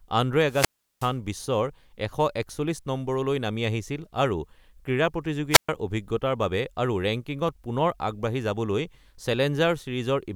Andre বিশ্বৰ ১৪১ নম্বৰলৈ নামি আহিছিল আৰু ক্ৰীড়া প্ৰতিযোগিতাৰ অভিজ্ঞতাৰ বাবে আৰু ৰেংকিঙত পুনৰ আগবাঢ়ি যাবলৈ চেলেঞ্জাৰ ছিৰিজৰ